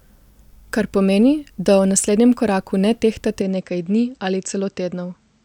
Kar pomeni, da o naslednjem koraku ne tehtate nekaj dni ali celo tednov.